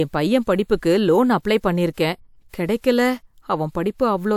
என் பையன் படிப்புக்கு loan apply பண்ணியிருக்கேன், கிடைக்கல அவன் படிப்பு அவ்ளோ